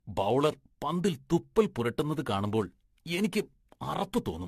Bowler‍ പന്തില്‍ തുപ്പല്‍ പുരട്ടുന്നത് കാണുമ്പോള്‍ എനിക്ക് അറപ്പ് തോന്നും.